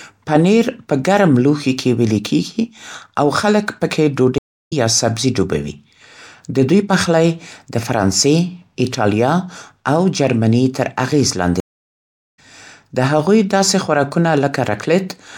پنیر په ګرم لوښي کې وېلې کېږي او خلک پکې ډوډۍ یا سبزي ډوبوي. د دوی پخلی د فرانسې، ایټالیا او جرمني تر اغېز لاندې د هغوی داسې خوراکونه لکه «راکلېت»